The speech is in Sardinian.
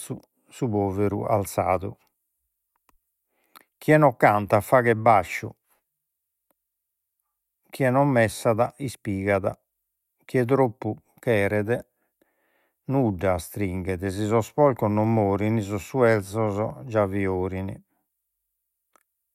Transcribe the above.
su poveru alzadu, chie no cantat faghet basciu, chie no messat ispigat, chie troppu cheret nudda astringhet, si sos porcos non morin, sos già fiorin.